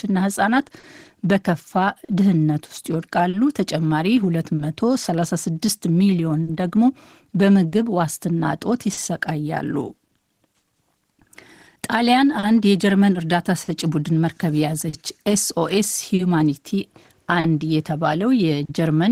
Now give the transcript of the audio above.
ህጻናት በከፋ ድህነት ውስጥ ይወድቃሉ። ተጨማሪ 236 ሚሊዮን ደግሞ በምግብ ዋስትና እጦት ይሰቃያሉ። ጣሊያን አንድ የጀርመን እርዳታ ሰጪ ቡድን መርከብ የያዘች። ኤስኦኤስ ሂዩማኒቲ አንድ የተባለው የጀርመን